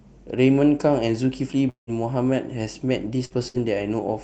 Raymond Kang and Zulkifli Mohamed has Met This Person that I know